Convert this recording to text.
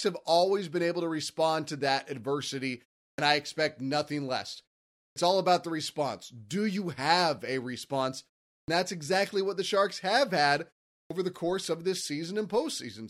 have always been able to respond to that adversity, and I expect nothing less. It's all about the response. Do you have a response? And that's exactly what the Sharks have had over the course of this season and postseason.